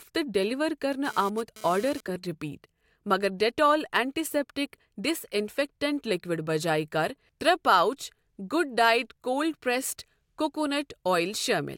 ہفتہٕ ڈیلیورکرنہٕ آمُت آرڈر کر رِپیٖٹ مگر Dettol antiseptic disinfectant liquid بجاۓ کر ترٚے pouch good diet cold pressed coconut oil شٲمِل۔